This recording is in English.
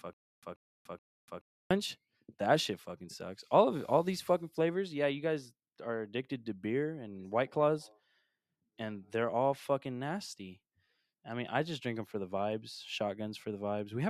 punch, that shit fucking sucks. All of all these fucking flavors, yeah, you guys are addicted to beer and white claws, and they're all fucking nasty. I mean, I just drink them for the vibes, shotguns for the vibes. We